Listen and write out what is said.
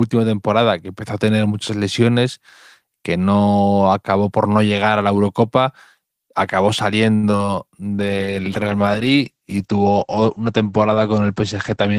última temporada que empezó a tener muchas lesiones, que no acabó por no llegar a la Eurocopa, acabó saliendo del Real Madrid y tuvo una temporada con el PSG también